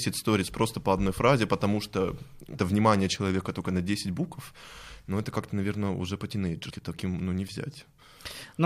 сторис просто по одной фразе, потому что вот это внимание человека только на 10 букв, ну, это как-то, наверное, уже по-тинейджерски таким, ну, не взять.